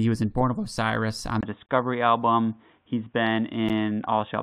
he was in Born of Osiris on the Discovery album. He's been in All Shall